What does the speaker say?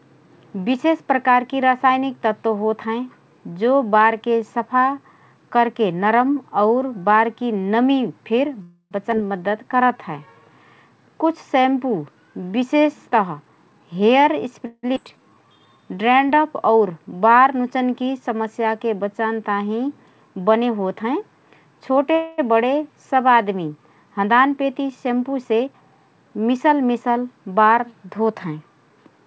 विशेष प्रकारकी रासायनिक तत्व होतहएँ । जो बारके सफा करके नरम और बारकी नमी फिर बचान मद्दत करत हए । कुछ शैम्पू विशेषत: हेयर स्प्लिट, ड्यान्ड्रफ और बार नुचनकी समस्यासे बचन ताहिँ बने होतहएँ । छोटे बडे सब आदमी हँदानपेति शैम्पूसे मिसल मिसल बार धोत हएँ ।